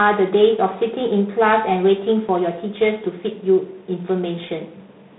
are the days of sitting in class and waiting for your teacher to feed you information